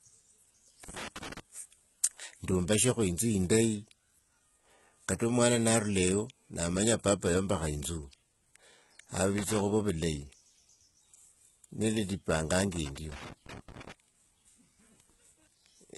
Tsumbashakho itsu indayi kate omwana narula eyo lamanye baba yombakha itsu, khavyitsa khuva vulayi nelilipanganga endio